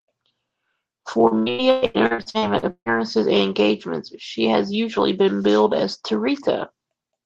For media and entertainment appearances and engagements she has usually been billed as Tarita.